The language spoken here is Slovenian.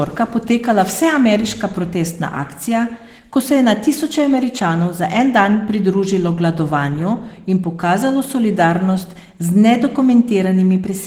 torka potekala vseameriška protestna akcija, ko se je na tisoče Američanov za en dan pridružilo gladovanju in pokazalo solidarnost z nedokumentiranimi